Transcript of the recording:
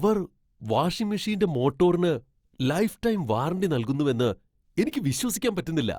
അവർ washing മെഷീന്റെ മോട്ടോറിന് lifetime warranty നല്കുന്നുവെന്ന് എനിക്ക് വിശ്വസിക്കാൻ പറ്റുന്നില്ല.